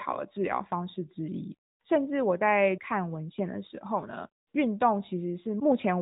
好的治疗方式之一。甚至我在看文献的时候呢，运动其实是目前